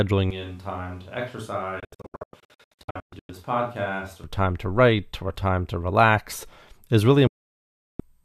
scheduling in time to exercise or time to do this podcast or time to write or time to relax is really